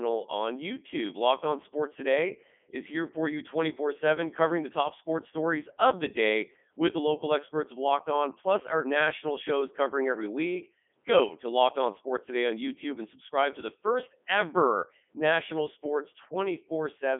on YouTube. Locked On Sports Today is here for you 24 7, covering the top sports stories of the day with the local experts of Locked On, plus our national shows covering every league. Go to Locked On Sports Today on YouTube and subscribe to the first ever national sports 24 7